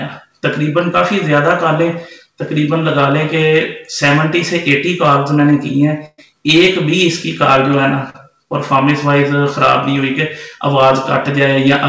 तकरीबन काफ़ी ज़्यादा कॉलें तकरीबन लगा लें कि सेवनटी से एटी कॉल्स मैंने की हैं एक भी इसकी कॉल जो है ना परफॉर्मेंस वाइज ख़राब नहीं हुई कि आवाज़ कट जाए या